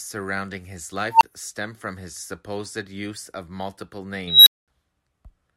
surrounding his life stem from his supposed use of multiple names.